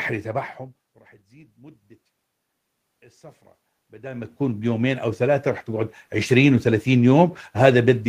تبعهم وراح تزيد مده الصفره بدل ما تكون بيومين او ثلاثه راح تقعد 20 و30 يوم هذا بدي